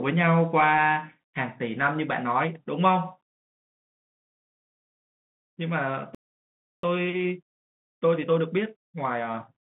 với nhau qua hàng tỷ năm như bạn nói đúng không nhưng mà tôi tôi thì tôi được biết ngoài ờ,